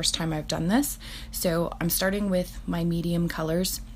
time I've done this. So I'm starting with my medium colors.